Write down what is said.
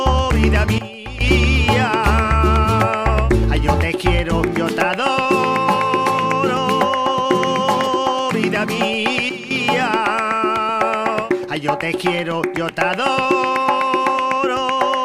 mía. Ay, yo te quiero, yo te adoro,